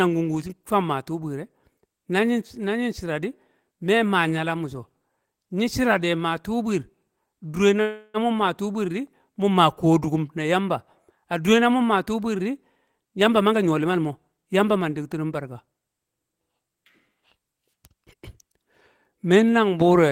nan kungu nfang maa tu bwiire. na nyin shira di, me maa nyala miso nyi shira de maa tu̱u̱ bwi̱i̱r, dure na ma ma tuu bwiir di, mum maa ko̱du̱ku̱m na ymba, a dure na mum ma tu̱ bwi̱i̱r di, yamba manke nyo limal mo yamba man dik ti num barka min nang buure̱